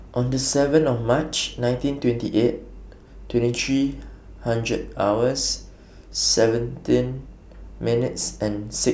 on The seven of March nineteen twenty eight twenty three hundred hours seventeen minutes and six